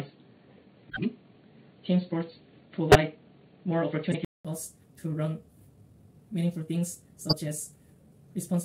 Mm-hmm. Team sports provide more opportunity for us to learn meaningful things such as